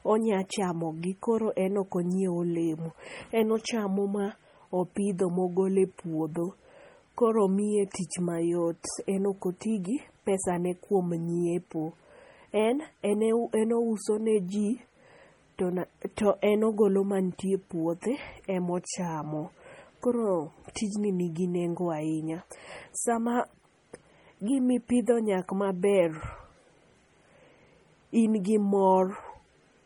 onya chamo gi koro en ok onyiew olemo ,en ochamo ma opidho ma ogolo e puodho koro miye tich ma yot en ok oti gi pesa ne kuom nyiepo. En ouso ne ji to en ogolo mantie puothe ema ochamo. Koro tijni ni gi nengo ainya. Saa ma gik mi ipidho onyak ma ber in gi mor.